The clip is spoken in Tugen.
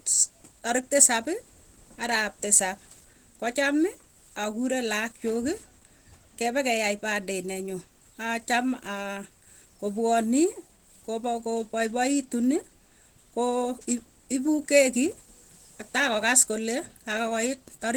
tarik tisap arap tisap, kochamii akure laakchukii kepekeyai birthday nenyuu. Acham aah kopwanii kopa kopaipaitu koo ipuu keki taa kokaas kole kakoit